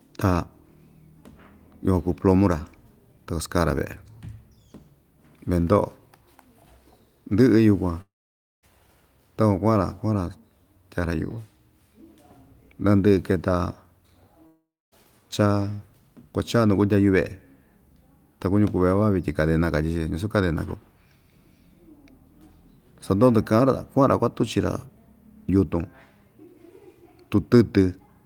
ta yukuan kuu plomo‑ra ta skaa‑ra ve'e ve'e ndo'o ndɨ'ɨ yukuan takuan kua'an‑ra kua'an‑ra tyaa‑ra yu'va nandɨ'ɨ keta cha kuacha nu kundya yuve'e takuñu kuu ve'e va'a vityin cadena katyi‑chi ñasu cadena kuu sando ndɨka'an‑ra kua'an‑ra kuatuchi‑ra yutun tutɨtɨ.